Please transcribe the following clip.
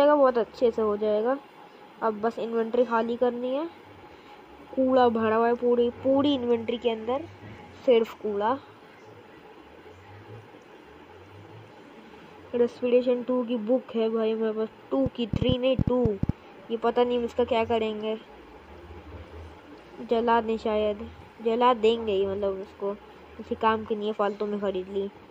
जाएगा बहुत अच्छे से हो जाएगा अब बस इन्वेंट्री खाली करनी है कूड़ा भरा हुआ है पूरी पूरी इन्वेंट्री के अंदर सिर्फ कूड़ा रेस्पिरेशन टू की बुक है भाई मेरे पास टू की थ्री नहीं टू ये पता नहीं हम इसका क्या करेंगे जला दें शायद जला देंगे ही मतलब उसको किसी काम के नहीं फालतू में ख़रीद ली